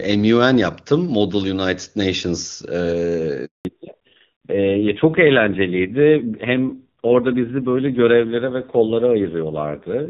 e, MUN yaptım. Model United Nations e, diye Ee, ya çok eğlenceliydi. Hem orada bizi böyle görevlere ve kollara ayırıyorlardı.